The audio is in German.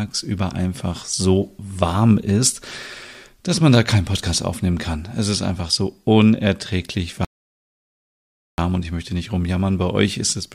tagsüber einfach so warm ist dass man da keinen Podcast aufnehmen kann. Es ist einfach so unerträglich warm und ich möchte nicht rumjammern. Bei euch ist es